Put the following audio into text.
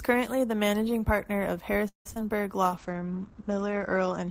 currently the managing partner of Harrisonburg law firm Miller, Earle and